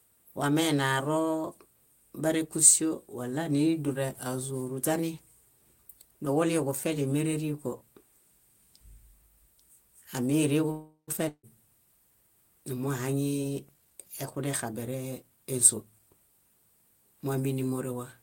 . Wamenaroo bárẽkusio wala nidure ázoruźani, nuġuɭiiġufeli mérerĩko. Ámirĩġufeli, númuhaŋiiexunexabereezo. Móminimorewa,